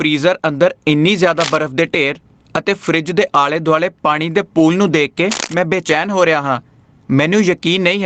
freezer ਅੰਦਰ ਇੰਨੀ ਜ਼ਿਆਦਾ ਬਰਫ਼ ਦੇ ਢੇਰ ਅਤੇ ਫਰਿੱਜ ਦੇ ਆਲੇ ਦੁਆਲੇ ਪਾਣੀ ਦੇ ਪੂਲ ਨੂੰ ਦੇਖ ਕੇ ਮੈਂ ਬੇਚੈਨ ਹੋ ਰਿਹਾ ਹਾਂ, ਮੈਨੂੰ ਯਕੀਨ ਨਹੀਂ